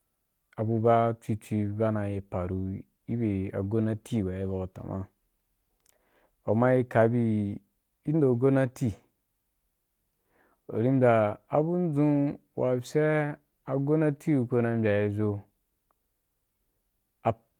a bu ba titi ba na’i paru gi bye a gonnati wa’a i ba gu ta ma, u ma yi ka bi, gi ndo gonnatu, u ri mbya a bu mdʒun wa fye’a a gonnati ku ko na yi mbya ‘ i zo